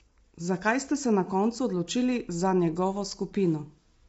Zakaj ste se na koncu odločili za njegovo skupino?